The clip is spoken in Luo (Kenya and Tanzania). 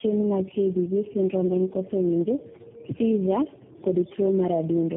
mag KBG syndrome en koso winjo, seizure kod tuo mar adundo